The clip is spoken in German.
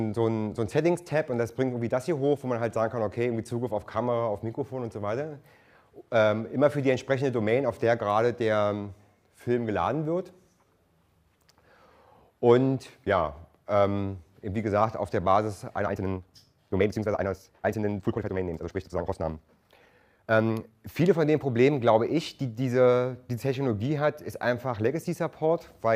so ein, so ein Settings-Tab und das bringt irgendwie das hier hoch, wo man halt sagen kann, okay, irgendwie Zugriff auf Kamera, auf Mikrofon und so weiter. Ähm, immer für die entsprechende Domain, auf der gerade der Film geladen wird. Und ja, ähm, wie gesagt, auf der Basis einer einzelnen Domain bzw. eines einzelnen Full-Qualified Domain Names, also sprich sozusagen Hostnamen. Ähm, viele von den Problemen, glaube ich, die diese die Technologie hat, ist einfach Legacy Support,